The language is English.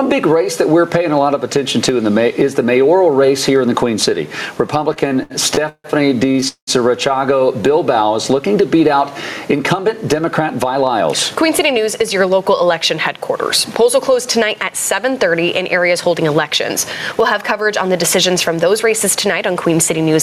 big race that we're paying a lot of attention to the is the mayoral race here in the Queen City. Republican Stephanie D. Sarachaga Bilbao is looking to beat out incumbent Democrat Vi Lyles. Queen City News is your local election headquarters. Polls will close tonight at 7.30 in areas holding elections. We'll have coverage on the decisions from those races tonight on Queen City News